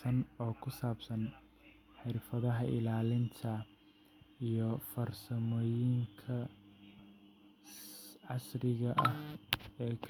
oo ku saabsan xirfadaha ilaalinta iyo farsamooyinka casriga ah ee ka